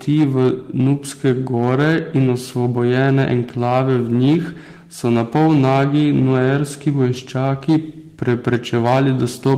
v Nubske gore in osvobojene enklave v njih, so na pol nagi nuerski vojščaki preprečevali dostop